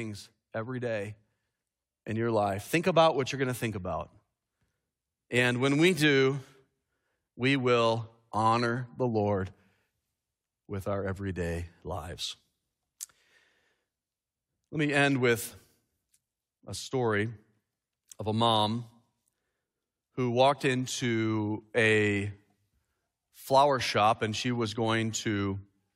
things every day in your life. Think about what you're going to think about. And when we do, we will honor the Lord with our everyday lives. Let me end with a story of a mom who walked into a flower shop and she was going to